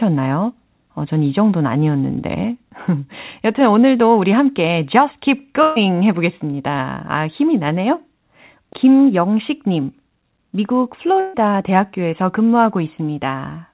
있으셨나요? 어, 전이 정도는 아니었는데. 여튼 오늘도 우리 함께 Just Keep Going 해보겠습니다. 아, 힘이 나네요? 김영식님. 미국 플로리다 대학교에서 근무하고 있습니다.